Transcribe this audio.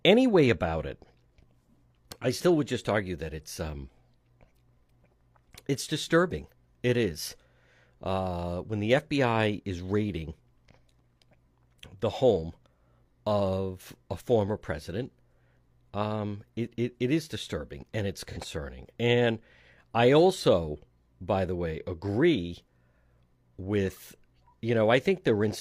Anyway, about it, I still would just argue that it's um, it's disturbing. It is. Uh, when the FBI is raiding the home of a former president, um, it, it, it is disturbing and it's concerning. And I also, by the way, agree with, you know, I think their